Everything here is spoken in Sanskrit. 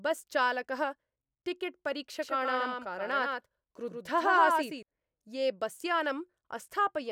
बस्चालकः टिकेट्परीक्षकाणां कारणात् क्रुद्धः आसीत्, ये बस्यानं अस्थापयन्।